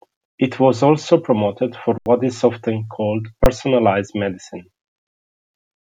It was also promoted for what is often called Personalized Medicine.